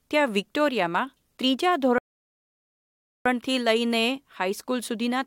ત્યાં વિક્ટોરિયામાં ત્રીજા ધોરણથી લઈને હાઈસ્કૂલ સુધીના